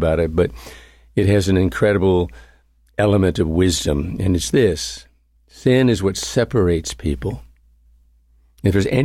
about it, but it has an incredible element of wisdom. And it's this sin is what separates people. If there's